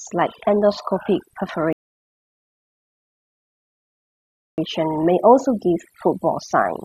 like endoscopic perforation may also give football sign.